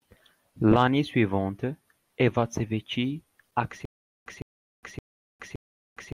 L'année suivante, Ivatsevitchy accéda